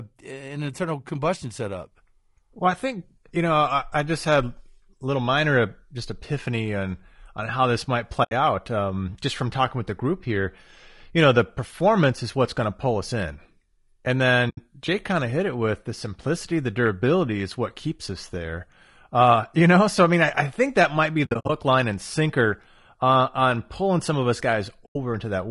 in an internal combustion setup? Well, I think you know I, I just had a little minor just epiphany on – on how this might play out. Um, just from talking with the group here, you know, the performance is what's going to pull us in. And then Jake kind of hit it with the simplicity, the durability is what keeps us there. Uh, you know, so I mean, I, I, think that might be the hook, line, and sinker uh, on pulling some of us guys over into that